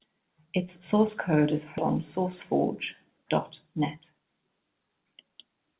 Its source code is on SourceForge dot net.